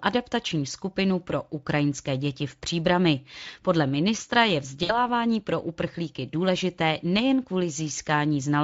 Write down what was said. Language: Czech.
adaptační skupinu pro ukrajinské děti v Příbrami. Podle ministra je vzdělávání pro uprchlíky důležité nejen kvůli získání